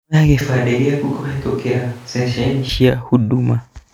Oya kĩbandĩ gĩaku kũhĩtũkĩra ceceni cia huduma.